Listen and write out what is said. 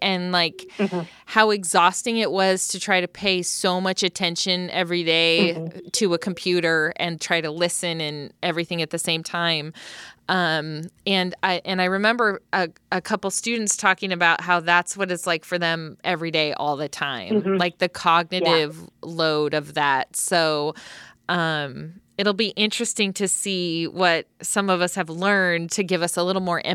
and like mm-hmm. how exhausting it was to try to pay so much attention every day mm-hmm. to a computer and try to listen and everything at the same time. Um, and I and I remember a, a couple students talking about how that's what it's like for them every day, all the time, mm-hmm. like the cognitive yeah. load of that. So um, it'll be interesting to see what some of us have learned to give us a little more